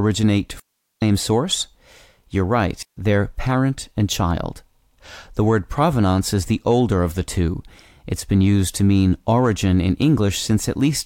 originate from same source? You're right, they're parent and child. The word provenance is the older of the two it's been used to mean origin in English since at least